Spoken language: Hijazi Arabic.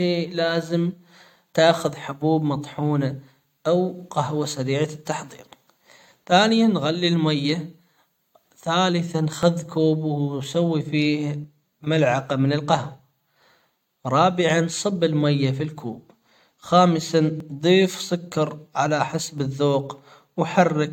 شيء لازم تاخذ حبوب مطحونة أو قهوة سريعة التحضير ثانيًا غلي الميه ثالثًا خذ كوب وسوي فيه ملعقة من القهوة رابعًا صب الميه في الكوب خامسًا ضيف سكر على حسب الذوق وحرك